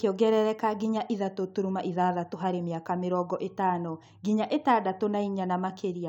ĩkĩongerereka nginya ithatũ turuma ithathatũ harĩ mĩaka mĩrongo ĩtano ngĩnya ĩtandatũ na inya na makĩria